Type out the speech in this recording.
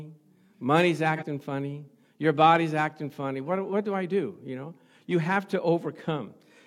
Money's acting funny. Your body's acting funny. What, what do I do? You know, you have to overcome